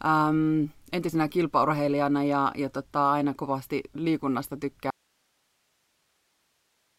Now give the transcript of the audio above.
äm, entisenä kilpaurheilijana ja, ja tota, aina kovasti liikunnasta tykkäävänä